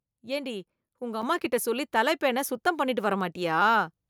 ஏண்டி, உங்கம்மா கிட்ட சொல்லி தலைப்பேனை சுத்தம் பண்ணிட்டு வர மாட்டியா?